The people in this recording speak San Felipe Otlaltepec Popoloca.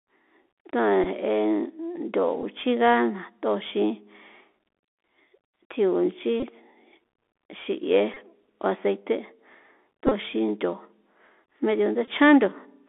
tan entho uchiga ana toxin tjigu nchi xi'ie aceite tuxintho medio dichjan ntho